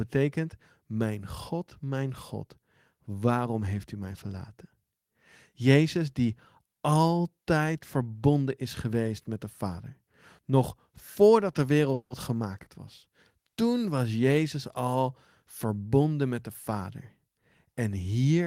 betekent, mijn God, mijn God, waarom heeft u mij verlaten? Jezus die altijd verbonden is geweest met de Vader. Nog voordat de wereld gemaakt was. Toen was Jezus al verbonden met de Vader. En hier